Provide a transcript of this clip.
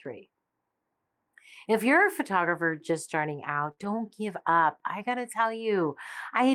three? If you're a photographer just starting out, don't give up. I gotta tell you, I had